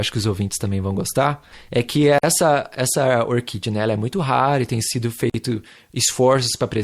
acho que os ouvintes também vão gostar, é que essa, essa orquídea, né, ela é muito rara e tem sido feito esforços para